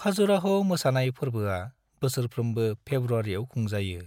खाजुराह' मोसानाय फोर्बोआ बोसोरफ्रोमबो फेब्रुआरिआव खुंजायो।